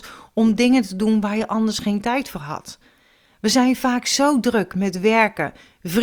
om dingen te doen waar je anders geen tijd voor had. We zijn vaak zo druk met werken,